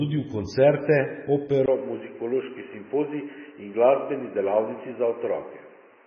ponudil koncerte, opero, muzikološki simpozij in glasbeni delavnici za otroke.